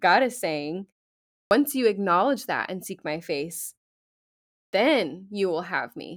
God is saying, once you acknowledge that and seek my face, then you will have me.